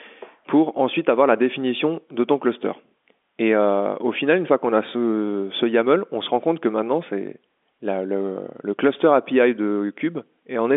pour ensuite avoir la définition de ton cluster. Et au final, une fois qu'on a ce, ce YAML, on se rend compte que maintenant c'est le, cluster API de Cube et on est